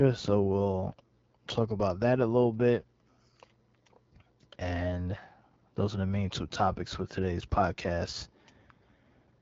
So we'll talk about that a little bit. And those are the main two topics for today's podcast